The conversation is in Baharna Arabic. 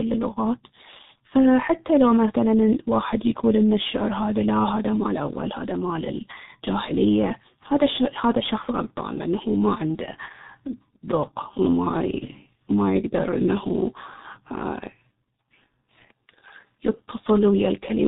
اللغات. حتى لو مثلاً الواحد يقول ان الشعر هاذا لا هاذا مال أول هاذا مال الجاهلية، هاذا شخص غلطان لأن هو ما عنده ذوق وما يقدر ان هو يتصل ويا الكلمات